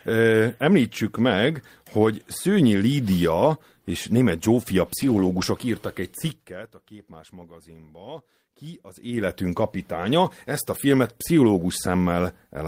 Uh-huh. említsük meg, hogy Szőnyi Lídia és német Zsófia pszichológusok írtak egy cikket a Képmás magazinba, ki az életünk kapitánya, ezt a filmet pszichológus szemmel